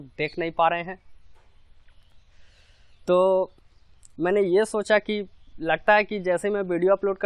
देख नहीं पा रहे हैं तो मैंने ये सोचा कि लगता है कि जैसे मैं वीडियो अपलोड